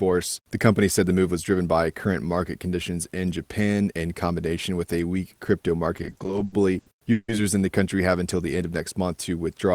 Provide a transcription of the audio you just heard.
workforce. The company said the move was driven by current market conditions in Japan in combination with a weak crypto market globally. Users in the country have until the end of next month to withdraw